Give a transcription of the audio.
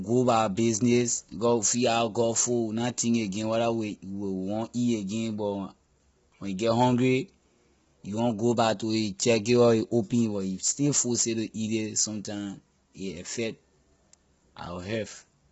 go by our business because we feel our gut full we na thinking again whether we will we will want eat again but when you get hungry you want go back to a you check it up a open but you still force it to eat ley sometime a affect our health.